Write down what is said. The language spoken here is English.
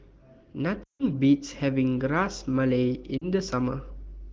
Nothing Beats having Gras Malai in The Summer